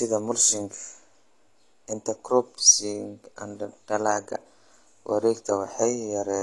sida mulching, intercropping & dalagga wareegtada waxay